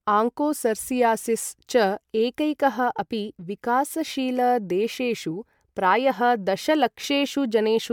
onchocerciasis च एकैकः अपि विकासशील देशेषु प्रायः दशलक्षेषु जनेषु